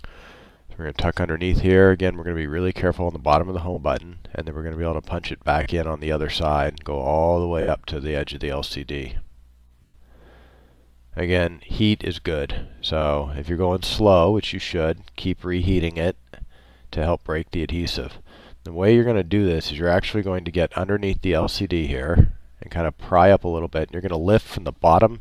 we're going to tuck underneath here. Again, we're going to be really careful on the bottom of the home button, and then we're going to be able to punch it back in on the other side, go all the way up to the edge of the LCD. Again, heat is good. So if you're going slow, which you should, keep reheating it to help break the adhesive. The way you're going to do this is you're actually going to get underneath the LCD here and kind of pry up a little bit. You're going to lift from the bottom